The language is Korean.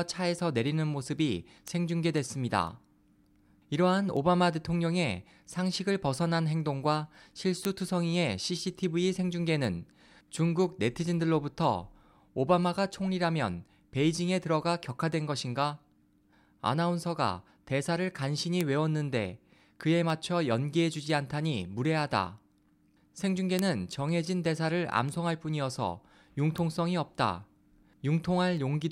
차에서 내리는 모습이 생중계됐습니다. 이러한 오바마 대통령의 상식을 벗어난 행동과 실수투성이의 CCTV 생중계는 중국 네티즌들로부터 오바마가 총리라면 베이징에 들어가 격화된 것인가? 아나운서가 대사를 간신히 외웠는데 그에 맞춰 연기해주지 않다니 무례하다. 생중계는 정해진 대사를 암송할 뿐이어서 융통성이 없다. 융통할 용기도